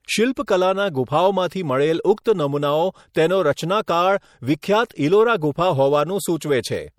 શિલ્પકલાના ગુફાઓમાંથી મળેલ ઉક્ત નમુનાઓ તેનો રચનાકાળ વિખ્યાત ઈલોરા ગુફા હોવાનું સુચવે છે.